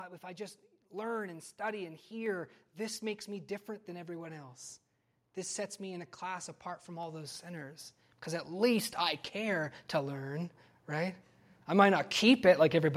if I just learn and study and hear, this makes me different than everyone else. This sets me in a class apart from all those sinners because at least I care to learn, right? I might not keep it like everybody